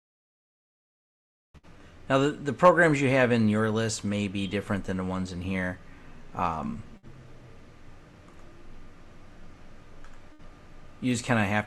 Now, the, the programs you have in your list may be different than the ones in here. Um, you just kind of have